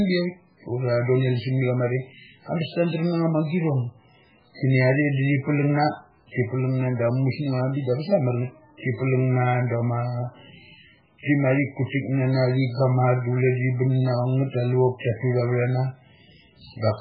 biavik. Uratha donel sa muni amareng, abes ta drum na ma githong kini athe da thi palung na. Ti plungana da amusng avabik da bes a mar nget. Ti plungna da ma tikut tik ka na na thi gamar du chule da tha bun ma na, thi gamar da chule da thi bun mana, angnachat da aluchop ta tu thavtha na dark